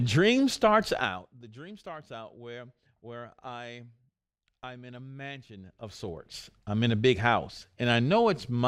dream starts out. The dream starts out where where I I'm in a mansion of sorts. I'm in a big house, and I know it's